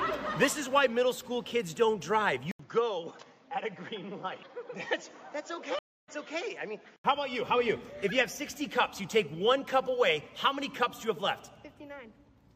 This is why middle school kids don't drive. You go at a green light. That's, that's okay. That's okay. I mean, how about you? How are you? If you have 60 cups, you take one cup away. How many cups do you have left? 59.